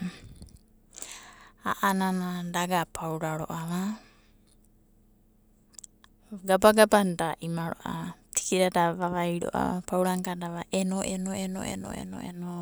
na a'anana da aga apaura ro'ava, Gabagabanai da a'ima ro'ava, tiota da avavai ro'ava paurana ka da avaivaia ro'ava, eno eno eno eno